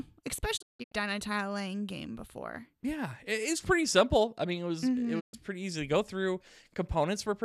especially if you've done a tile laying game before. Yeah, it, it's pretty simple. I mean, it was mm-hmm. it pretty easy to go through. Components were